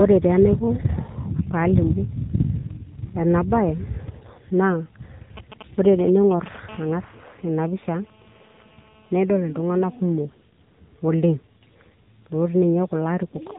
ore taa enaiko paalimu ena baye naa ore tening'orr ang'as ena pisha naidol iltung'anak kumok oleng' lotii ninye kulo arikok